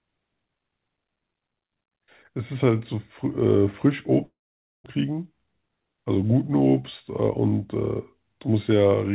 es ist halt so fr äh, frisch Obst kriegen. Also guten Obst äh, und äh, du musst ja